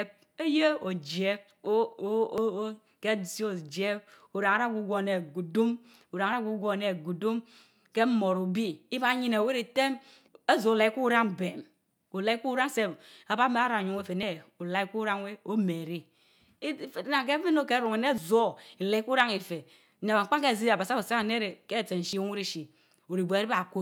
eyieh! ojeb ooooo! echie ojeb oran oyáh gwor eneh gudum, oran oyah gwor eneh gudum. Ke mooro ubi, ibaa yii neh weh ritem. ezóh olar iku oran bem, olan iku oran sef, abaa meh ara oyun weh feh neh olor iku oran weh omeh reh eeeb nnan keh béy noh keh nun anóh ézoh iilar ku ran eteh nnan aakan keh zii abasan abasan eeh keh sén shii owirishi, rigweh ibaa weh